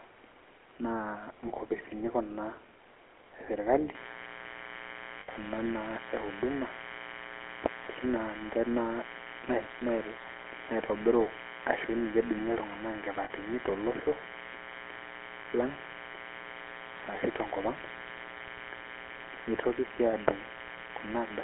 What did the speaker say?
na nkopisini eserkali kuna euduma oshi na niche naitobiru ashu edungie ltunganak nkipandeni tolosho lang arashubtenkop aang nitoki si adung